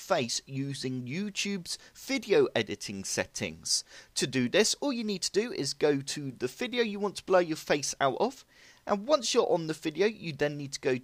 face using YouTube's video editing settings. To do this, all you need to do is go to the video you want to blur your face out of, and once you're on the video, you then need to go